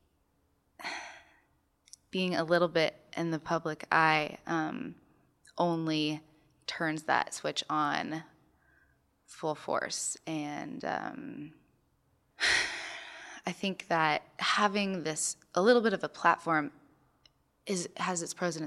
being a little bit in the public eye um, only turns that switch on full force. And um, I think that having this, a little bit of a platform is has its pros and